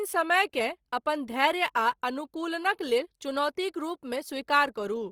समयकेँ, अपन धैर्य आ अनुकूलनक लेल, चुनौतीक रूपमे स्वीकार करू।